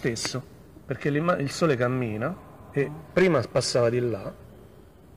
stesso, perché il sole cammina e no. Ah. prima passava di là